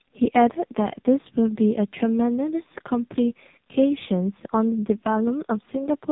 he added that this will be A tremendous complications on the development of Singapore